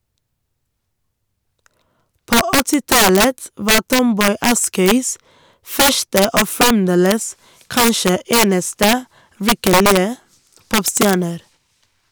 På 80-tallet var Tomboy Askøys første og fremdeles kanskje eneste virkelige popstjerner.